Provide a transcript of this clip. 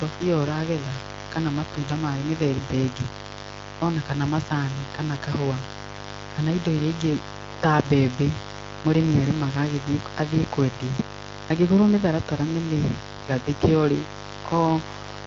mĩkorobia ũragetha kana matunda ma mĩthemba ĩngĩ, ona kana macani, kana kahũa, kana indo irĩa ingĩ ta mbembe, mũrĩmi arĩmaga athiĩ kũendia, angĩkorwo mĩtaratara nĩ mĩgathĩke